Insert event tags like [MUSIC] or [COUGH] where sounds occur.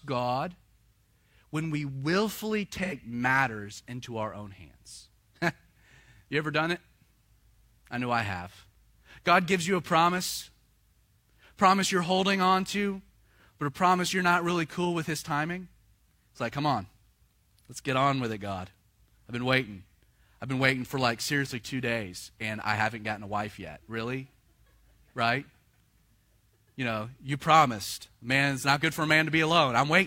God when we willfully take matters into our own hands. [LAUGHS] you ever done it? I know I have. God gives you a promise, promise you're holding on to, but a promise you're not really cool with His timing. It's like, come on, let's get on with it, God. I've been waiting. I've been waiting for like seriously two days, and I haven't gotten a wife yet. Really? Right? You know, you promised. Man, it's not good for a man to be alone. I'm waiting.